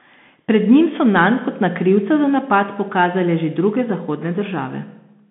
Pred njim so nanj kot na krivca za napad pokazale že druge zahodne države.